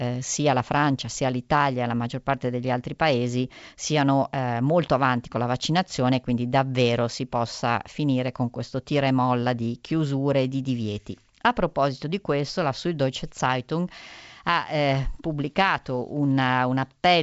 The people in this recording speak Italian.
eh, sia la Francia sia l'Italia e la maggior parte degli altri paesi siano eh, molto avanti con la vaccinazione quindi davvero si possa finire con questo tira e molla di chiusure e di divieti. A proposito di questo, la Süddeutsche Zeitung ha eh, pubblicato una, un appello